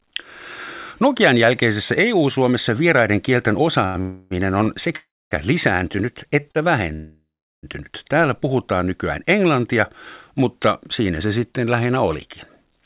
Nokian jälkeisessä EU-Suomessa vieraiden kielten osaaminen on sekä lisääntynyt että vähentynyt. Täällä puhutaan nykyään englantia, mutta siinä se sitten lähinnä olikin.